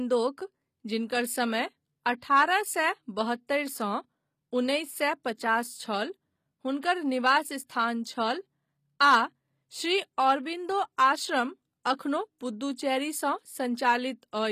औरबिन्दोक, जिनकर समय अठारह सए बहत्तरि सँ उन्नैस सए पचास छल, हुनकर निवास स्थान छल आ श्री औरबिन्दो आश्रम एखनो पुद्दुचेरीसँ सञ्चालित